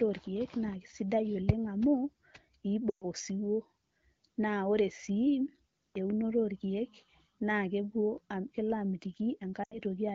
orkeek, na kesidai oleng' amu, ibok osiwuo. Na ore sii, eunoto orkeek, na kepuo kelo amitiki enkare itoki